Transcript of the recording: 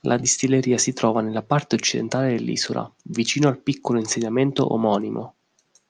La distilleria si trova nella parte occidentale dell'isola, vicino al piccolo insediamento omonimo.